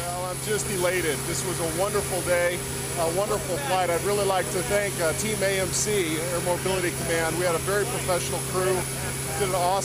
I'm just elated. This was a wonderful day, a wonderful flight. I'd really like to thank uh, Team AMC, Air Mobility Command. We had a very professional crew, did an awesome